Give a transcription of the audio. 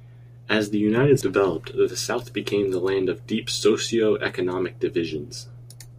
As the United developed, the south became the land of deep socioeconomic divisions.